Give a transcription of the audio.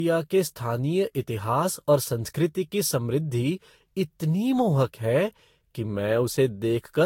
के स्थानीय इतिहास और संस्कृति की समृद्धि इतनी मोहक है कि मैं उसे देख कर